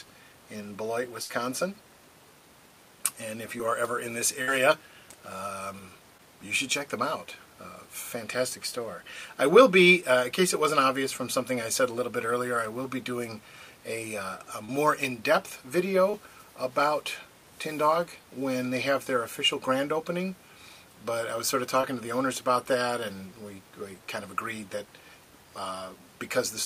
in Beloit, Wisconsin. And if you are ever in this area, um, you should check them out. Uh, fantastic store. I will be, uh, in case it wasn't obvious from something I said a little bit earlier, I will be doing a, uh, a more in-depth video about Tin Dog when they have their official grand opening. But I was sort of talking to the owners about that, and we, we kind of agreed that uh, because the